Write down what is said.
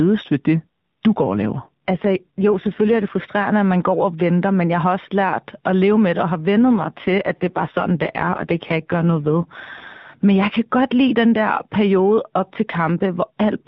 fedest ved det, du går og laver? Altså jo, selvfølgelig er det frustrerende, at man går og venter, men jeg har også lært at leve med det og har vendet mig til, at det er bare sådan, det er, og det kan jeg ikke gøre noget ved. Men jeg kan godt lide den der periode op til kampe, hvor alt